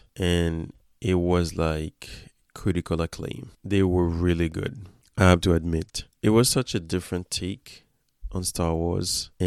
and it was like critical acclaim. They were really good. I have to admit. It was such a different take on Star Wars and